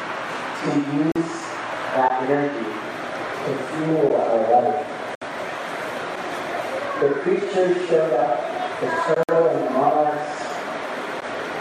to use that energy to fuel our life. The creatures showed up, the turtle and the monarchs.